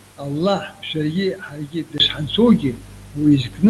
Аллаҳ шәаргьы, ҳаргьы дышҳанцәоугьы, уи изкны